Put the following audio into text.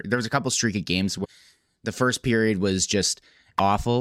There was a couple streak of games the first period was just awful